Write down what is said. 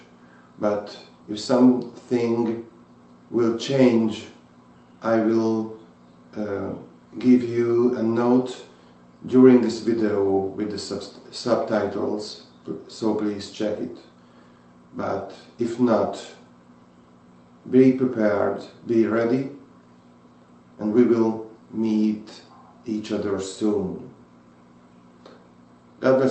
But if something will change, I will uh, give you a note during this video with the subtitles, so please check it but if not, be prepared, be ready, and we will meet each other soon. God bless